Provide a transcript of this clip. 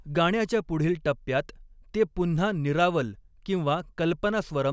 गाण्याच्या पुढील टप्प्यात, ते पुन्हा निरावल किंवा कल्पनास्वरम्